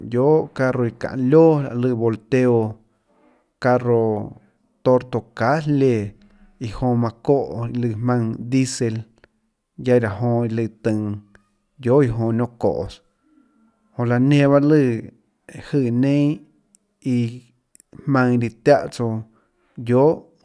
jnanhà guiohà carro iã çanhê lioà lùã volteo carro torto çahà jléã iã jonã manã çóhã lùã jmaønã disel guiaâ raã jonã iã lùã tønå guiohà iã jonã nióhã çóhås jonã laã nenã pahâ lùã láhå jøè neinâ iã jmaønã iã lùã tiáhå tsouã